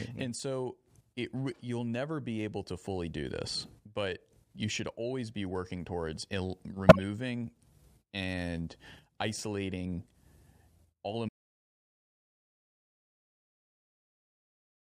and so it you'll never be able to fully do this but you should always be working towards il- removing and isolating all